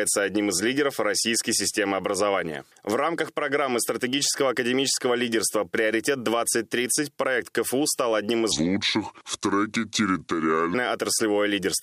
одним из лидеров российской системы образования. В рамках программы стратегического академического лидерства «Приоритет-2030» проект КФУ стал одним из лучших в треке «Территориальное отраслевое лидерство».